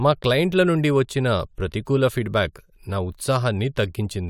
మా క్లయింట్ల నుండి వచ్చిన ప్రతికూల ఫీడ్ బ్యాక్ నా ఉత్సాహాన్ని తగ్గించింది.